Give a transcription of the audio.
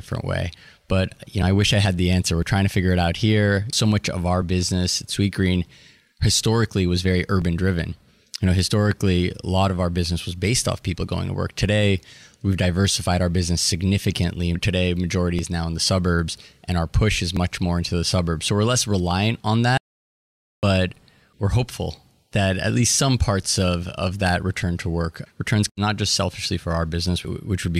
different way. But, you know, I wish I had the answer. We're trying to figure it out here. So much of our business at Sweetgreen historically was very urban driven you know, historically, a lot of our business was based off people going to work. Today, we've diversified our business significantly. Today, majority is now in the suburbs, and our push is much more into the suburbs. So we're less reliant on that. But we're hopeful that at least some parts of of that return to work returns not just selfishly for our business, which would be